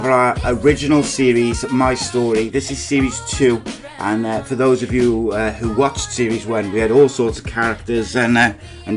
of our original series, My Story. This is series two, and uh, for those of you uh, who watched series one, we had all sorts of characters and uh, and